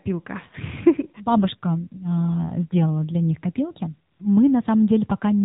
копилка? Бабушка а, сделала для них копилки. Мы на самом деле пока не